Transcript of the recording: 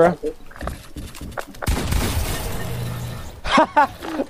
trick,